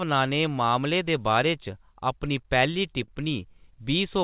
भावना ने मामले दे बारे च अपनी पैह्‌ली टिप्पणी बीह् सौ